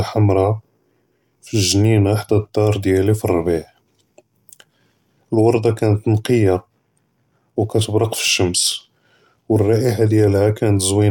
חַמְרָה פִּגְ'נִינַה חֲדַא דַּאר דִּיַאלִי פִּרְבִּיע, אֶלְוַרְדָה כָּאנְת נְקִיָּה וְכַּאתְבַּרְק פִּשְׁמַס וְרֵיחַה דִּיַאלְהָ כָּאנְת זְוִינָה